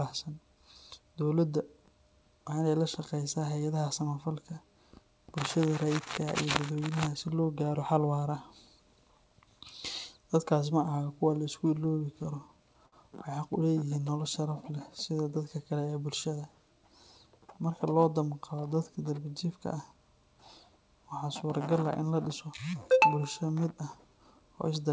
baahsan. Dowladda waa in ay la shaqeysaa hay’adaha samafalka, bulshada rayidka ah, iyo dadweynaha si loo gaaro xal waara. Dadkaas ma aha kuwo la iska illoobi karo; waxay xaq u leeyihiin nolol sharaf leh sida dadka kale ee bulshada. Marka loo damqado dadka darbi jiifka ah, waxaa suuragal ah in la dhiso bulsho mid ah oo is